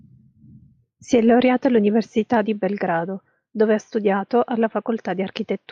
Si è laureato all'Università di Belgrado, dove ha studiato alla Facoltà di Architettura.